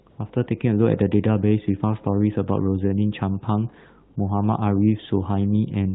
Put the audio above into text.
after taking A Look At The Database We found stories about Rosaline Chan Pang Mohammad Arif Suhaimi and